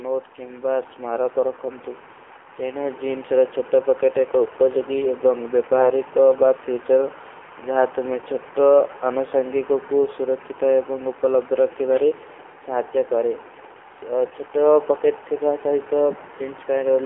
ନୋଟ କେଂବା ସ୍ମାରକ ରଖନ ଥୁ। ତେନୋ ଜୀନ୍ଚ ରେ ଚୋଟୋ ପକେଟ ଏକ ଉପଜଗୀ ଏବଂଗ ଵିଭାରୀ କା ବାପ ଫ୍ଯୂଚର ଜହାତ ମେଂ ଚୋଟୋ ଅନୁସଂଗୀ କୋ କୁଛ। ସୁରକ୍ଷିତ ଏବଂଗ ଉପଲ ଅ ପଡତେ କେ ଲିଏ ଜନନେ କେ ଲିଏ ଜନନେ କେ ଲିଏ ଜନନେ କେ ଲିଏ ଜନନେ କେ ଲିଏ ଜନନେ। କେ ଲିଏ ଜନନେ କେ ଲିଏ ଜନନେ କେ ଲିଏ ଜନନେ କେ ଲିଏ ଜନନେ କେ ଲିଏ